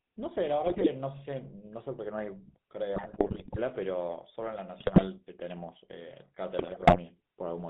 No sé, la verdad que no sé si- no sé por qué no hay creo, gran currícula, pero solo en la nacional eh, tenemos eh, cátedras de economía, por algún